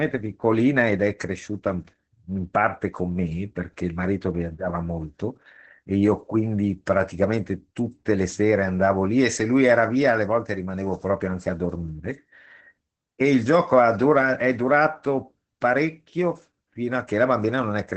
piccolina ed è cresciuta in parte con me, perché il marito viaggiava molto, e io quindi praticamente tutte le sere andavo lì e se lui era via, alle volte rimanevo proprio anche a dormire. E il gioco ha dura- è durato parecchio fino a che la bambina non è